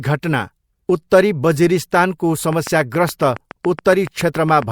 घटना उत्तरी बजिरिस्तानको समस्याग्रस्त उत्तरी क्षेत्रमा